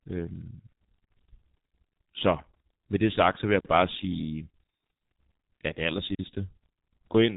Øhm. Så med det sagt, så vil jeg bare sige, at det aller sidste, gå ind,